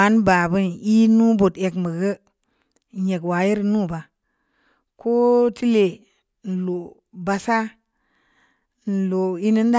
wən ba bun ēe nu bōot ek bə gə nya'ak wa'a re nuba kō tel'e'a ndo ba sa ndō hun da